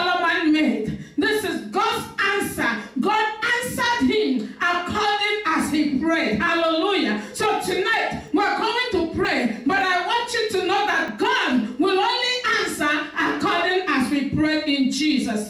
Solomon made. This is God's answer. God answered him according as he prayed.